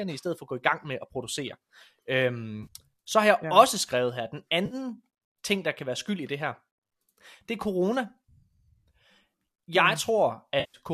i stedet for at gå i gang med at producere. Øhm, så har jeg ja. også skrevet her, den anden ting, der kan være skyld i det her, det er corona. Jeg mm. tror, at